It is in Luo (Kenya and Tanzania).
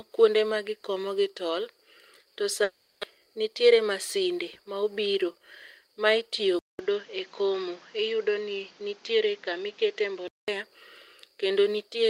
kuonde magikomo gi tol to nitiere masinde ma obiro ma itiyogodo e komo iyudo ni nitiere kamikete mbolea kendo nitiere